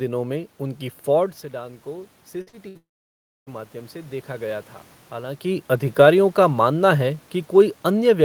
दिनों में उनकी फ़ोर्ड सेडान को सीसीटीवी माध्यम से देखा गया था, हालाँकि अधिकारियों का मानना है कि कोई अन्य